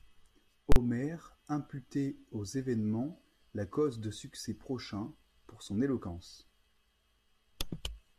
Omer imputait aux événements la cause de succès prochains pour son éloquence.